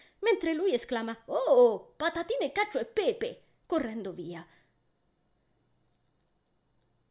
mentre lui esclama Oh, patatine, cacio e pepe, correndo via.